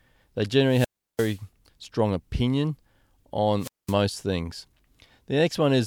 They generally strong opinion on most things. The next one is